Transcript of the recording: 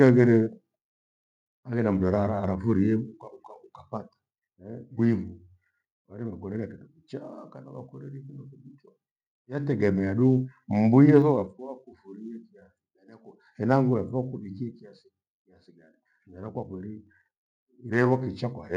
heghire, haghire mndu herara hara furire uka- uka- ukapata eh! mbwivu kwairima mkorea kindo kichaa kana vakurere kindo kivichwa yategemeadu mbwietho wapho wakufurie njia yanakwe henangu yapho wakuvikie kiasi kiasi gani mera kwa kweli rerwa kicha kwa